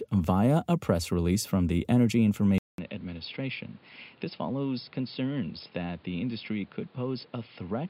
via a press release from the Energy Information Administration. This follows concerns that the industry could pose a threat